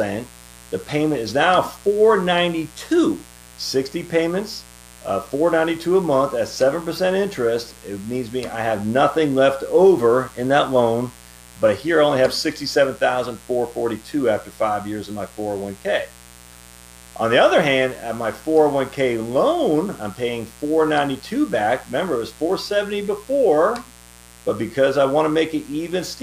the payment is now 492. 60 payments, uh, 492 a month at 7% interest. It means me I have nothing left over in that loan but here I only have 67,442 after five years in my 401k. On the other hand, at my 401k loan, I'm paying 492 back. Remember, it was 470 before, but because I want to make it even,